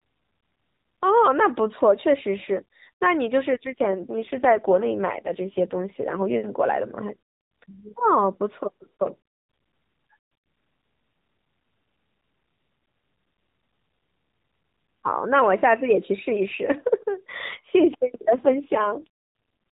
哦，那不错，确实是。那你就是之前你是在国内买的这些东西，然后运过来的吗？哦，不错不错，好，那我下次也去试一试。谢谢你的分享，